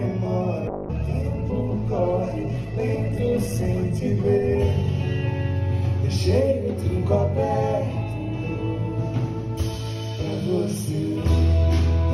demora, o tempo corre lento sem te ver. Deixei outro copo você.